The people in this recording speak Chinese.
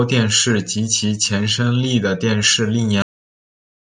电视及其前身丽的电视历年